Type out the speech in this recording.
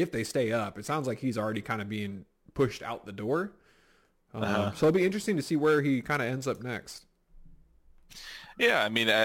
if they stay up. It sounds like he's already kind of being pushed out the door. Um, uh-huh. So it'll be interesting to see where he kind of ends up next. Yeah, I mean, I,